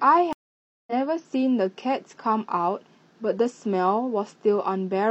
I have never seen the cats come out but the smell was still